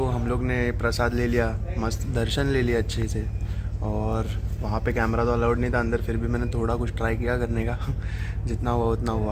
हम लोग ने प्रसाद ले लिया मस्त दर्शन ले लिया अच्छे से और वहाँ पे कैमरा तो अलाउड नहीं था अंदर फिर भी मैंने थोड़ा कुछ ट्राई किया करने का जितना हुआ उतना हुआ